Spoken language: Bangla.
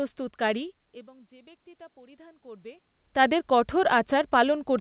প্রস্তুতকারী এবং যে ব্যক্তি তা পরিধান করবে, তাদের কঠোর আচার পালন করতে